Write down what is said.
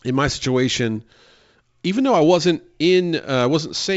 in my situation, even though I wasn't in, uh, wasn't saved